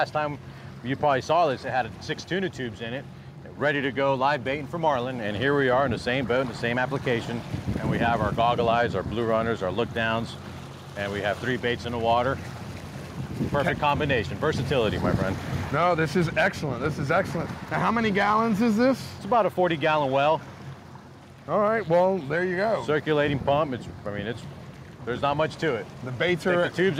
time you probably saw this, it had six tuna tubes in it, ready to go live baiting for marlin. And here we are in the same boat, in the same application. And we have our goggle eyes, our blue runners, our look downs, and we have three baits in the water. Perfect combination, versatility, my friend. No, this is excellent. This is excellent. Now, how many gallons is this? It's about a 40 gallon well. All right, well, there you go. Circulating pump, it's, I mean, it's there's not much to it. The baits Take are... the tubes